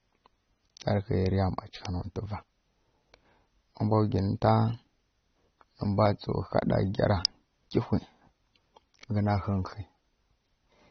ɗarhǝi rǝya ˈma cika nontǝ va ma mbwa wghi nǝta nǝ mbwa tsu haɗa gyara gǝwhi ghǝna hǝnkglǝ